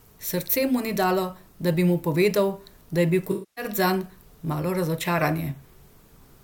Srce mu ni dalo, da bi mu povedal, da je bil koncert zanj malo razočaranje.